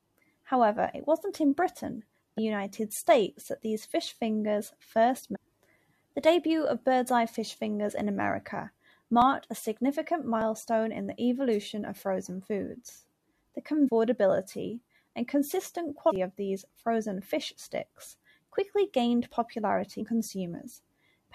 However, it wasn't in Britain, but United States that these fish fingers first The debut of birdseye fish fingers in America marked a significant milestone in the evolution of frozen foods. The convenience, affordability, and consistent quality of these frozen fish sticks quickly gained popularity consumers,